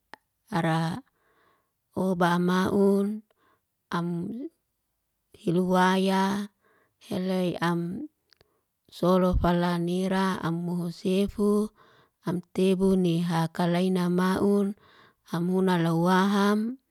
ara obama'un, am tilhuwaya, helei am solo falanira, am muhusefu, am tebuni hakaleina mau'un, am huna lawaham,